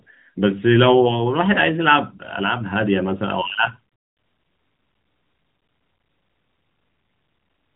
بس لو الواحد عايز يلعب ألعاب هادية مثلا أو